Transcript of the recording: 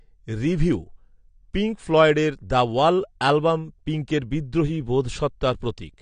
review, Pink ফ্লয়েডের “the wall” album, পিঙ্কের বিদ্রোহী বোধসত্ত্বার প্রতীক